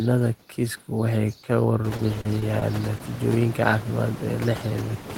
kiisku waxay ka warbixiyaan natiijooyinka caafimaad ee la xidhiidha